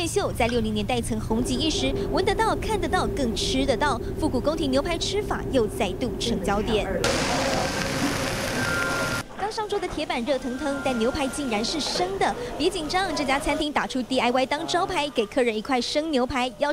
秀，在六零年代曾红极一时。闻得到、看得到、更吃得到，复古宫廷牛排吃法又再度成焦点。刚上桌的铁板热腾腾，但牛排竟然是生的。别紧张，这家餐厅打出 DIY 当招牌，给客人一块生牛排，要